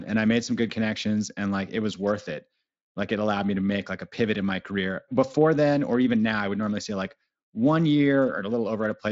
and I made some good connections and like it was worth it. Like it allowed me to make like a pivot in my career. Before then, or even now, I would normally say like one year or a little over at a place